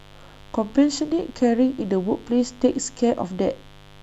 compassionate caring in the workplace takes care of that